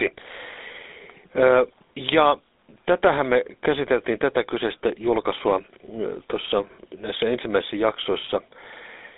ja tätähän me käsiteltiin tätä kyseistä julkaisua tuossa näissä ensimmäisissä jaksoissa,